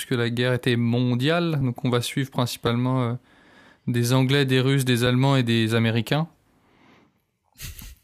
puisque la guerre était mondiale, donc on va suivre principalement euh, des Anglais, des Russes, des Allemands et des Américains.